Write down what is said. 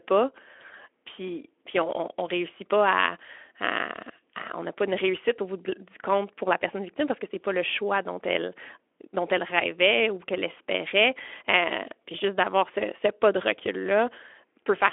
pas, puis, puis on, on, réussit pas à, on n'a pas une réussite au bout du compte pour la personne victime parce que c'est pas le choix dont elle, dont elle rêvait ou qu'elle espérait. Euh, puis juste d'avoir ce, pas de recul-là peut faire